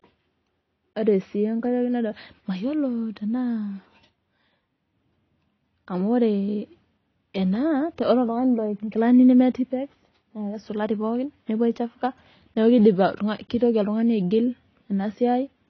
ore si enkae toki, mayiolo tenaa amu ore ena, ore oltung'ani loik inkilani metii pegs, na kesulari pookin, nepuo aichafuka, neku kidip kitoki oltung'ani aigil enasiai